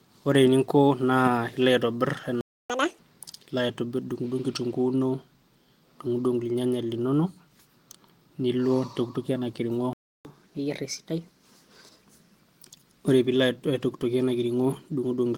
ore eninko naa ilo aitobirr ena daa ilo aitobi adung'udung kitunguu ino nidung'udung ilnyanya linono nilo nintokitokie ena kirng'o niyierr esidai ore piilo ae aitokitokie ena kirng'o idung'udung